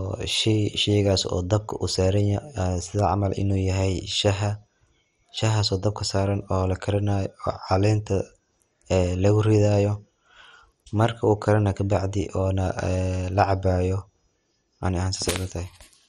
sheey, sheygaas oo dabkaa uu saraan yahay sidaa camaal inu yahay shaaha. shahaas oo dabkaa saraan oo laa karinaayo oo caleenta ee laguu ridaayo markaa uu karanaa kabacdii oona laa cabaayo anii ahaan sasee ilaa tahay.